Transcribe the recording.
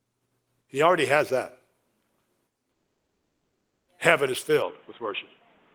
He already has that heaven is filled with worship. He has that. He's